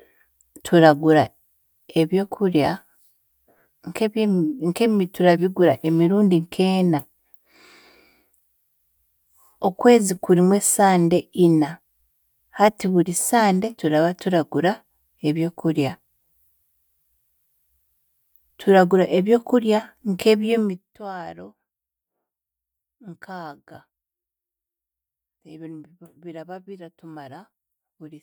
turagura ebyokurya nk'ebyemi nkemi turabigura emirundi nk'ena. Okwezi kurimu esande ina. Hati buri sande turaba turagura ebyokurya, turagura ebyokurya nk'eby'emitwaro nkaaga, ebyo nibi biraba biratumara buri